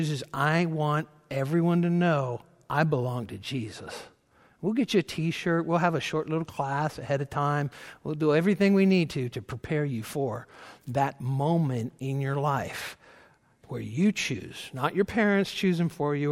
chooses, I want everyone to know I belong to Jesus. We'll get you a t shirt. We'll have a short little class ahead of time. We'll do everything we need to to prepare you for that moment in your life where you choose, not your parents choose them for you